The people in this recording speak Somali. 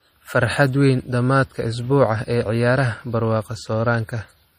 Farxad weyn dhamaadka usbuuca ee Ciyaaraha Barwaaqo-sooranka